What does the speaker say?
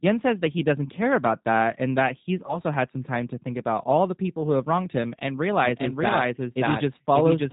Yen says that he doesn't care about that and that he's also had some time to think about all the people who have wronged him and realizes that if he just follows the